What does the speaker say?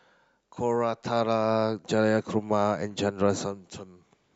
Koratala Jayakumar and